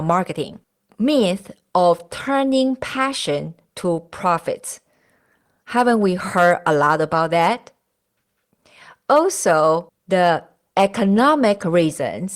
marketing myth of turning passion to profits. Haven't we heard a lot about that? Also, the economic reasons